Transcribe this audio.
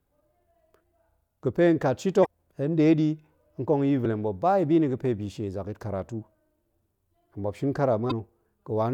ga̱ pe hen kat shit hok, hen ɗe ɗi kong yi vel, hen muop ba i ga̱ pe bi shie zakyit, karatu. hen ɓuop shin kara, ma̱an na̱. ga̱ wa